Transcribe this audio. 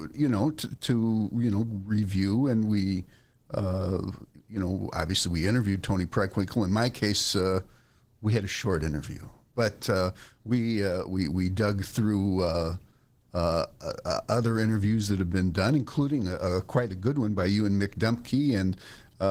you know, to, to you know review, and we, uh, you know, obviously we interviewed Toni Preckwinkle. In my case, uh, we had a short interview, but uh, we uh, we we dug through. Uh, other interviews that have been done, including a, a, quite a good one by you and Mick Dumke and